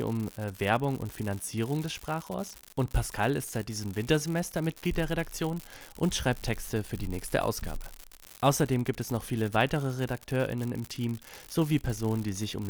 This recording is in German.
um äh, Werbung und Finanzierung des Sprachrohrs und Pascal ist seit diesem Wintersemester Mitglied der Redaktion und schreibt Texte für die nächste Ausgabe. Außerdem gibt es noch viele weitere RedakteurInnen im Team sowie Personen, die sich um